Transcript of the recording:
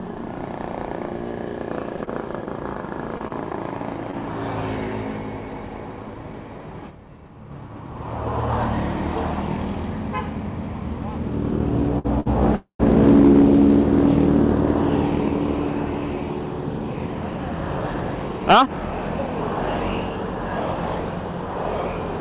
Hah?